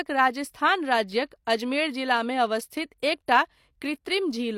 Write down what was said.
राजस्थान राज्यक अजमेर जिलामे अवस्थित एकटा कृत्रिम झील